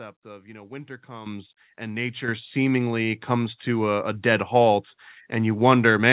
of you know winter comes and nature seemingly comes to a, a dead halt and you wonder, man,